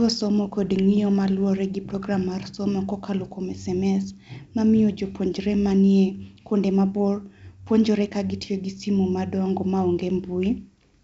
somo kod ng'iyo maluore gi program mar somo makalo kuom SMS mang'iyo jopuonjre manie kuonde mabor puonjore katiyo gi simu madongo maonge mbui.